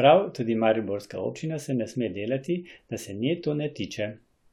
Čeprav, tudi mariborska občina se ne sme delati, da se nje to ne tiče.